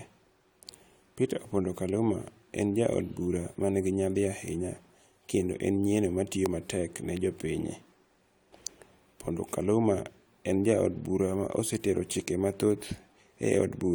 Peter Opondo Kaluma en ja od bura mani gi nyadhi ahinya kendo en nyieno ma tiyo matek ne jopinyne. Opondo Kaluma en ja od bura ma osetero chike mathoth e od